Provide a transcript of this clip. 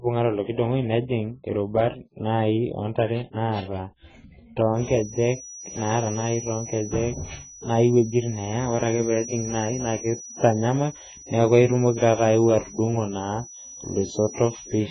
nejing irubat ontare naata nai toonkejek naa kitanyamal naa aitumoki nai ae atudungo naa iloisotok pishu.